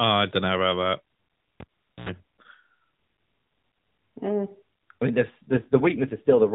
Oh, I don't know about know. Mm. I mean, there's, there's, the weakness is still the